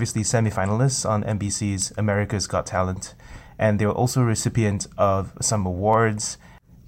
previously semifinalists on NBC's America's Got Talent, and they were also recipient of some awards,